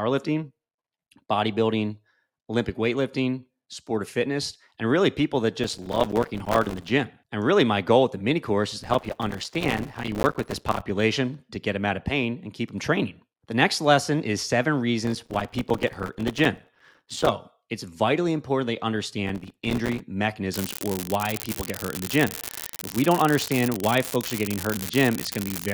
powerlifting, bodybuilding, Olympic weightlifting, sport of fitness, and really people that just love working hard in the gym. And really, my goal with the mini course is to help you understand how you work with this population to get them out of pain and keep them training. The next lesson is seven reasons why people get hurt in the gym. So, it's vitally important they understand the injury mechanisms or why people get hurt in the gym. If we don't understand why folks are getting hurt in the gym, it's going to be very